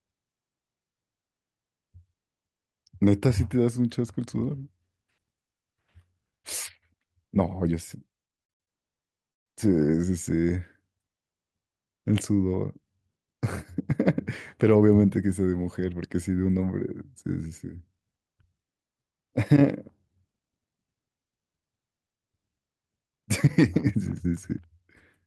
Neta, si te das un chasco el sudor. No, yo sí, sí, sí, sí, el sudor. Pero obviamente que sea de mujer, porque si de un hombre, sí, sí, sí. Sí, sí, sí.